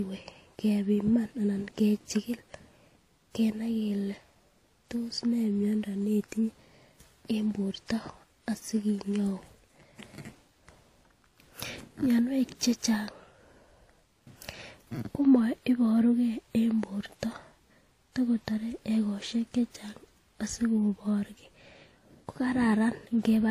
iwee kepiman anan kechikil kenai kele tos nee miondo netinye en borto asikinyoun. Mionwek chechang komoiboruges en borto tokotore ekoshek chechang asikoboegee ko kararan